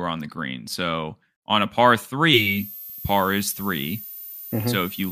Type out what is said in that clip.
were on the green. So on a par three, par is three. hmm So if you